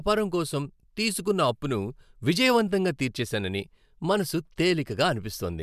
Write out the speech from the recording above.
వ్యాపారం కోసం తీసుకున్న అప్పును విజయవంతంగా తీర్చేశానని మనసు తేలికగా అనిపిస్తోంది.